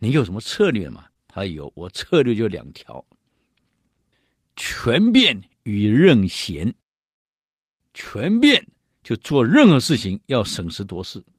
你有什么策略吗？”他有，我策略就两条：权变与任贤。权变就做任何事情要审时度势，